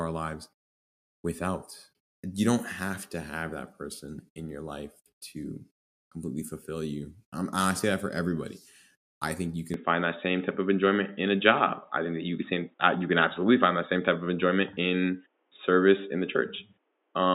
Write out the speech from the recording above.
our lives without. You don't have to have that person in your life to completely fulfill you. Um, I say that for everybody. I think you can find that same type of enjoyment in a job. I think that you can same, uh, you can absolutely find that same type of enjoyment in service in the church.